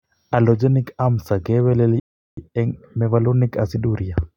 Allogeneic amsa kewelel en mevalonic aciduria.